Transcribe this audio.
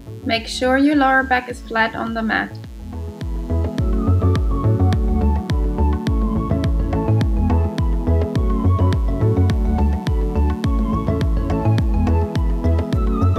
Make sure your lower back is flat on the mat.